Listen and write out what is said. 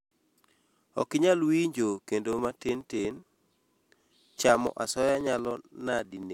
okinyal winjo kendo matin tin:chamo asoya nyalo nadi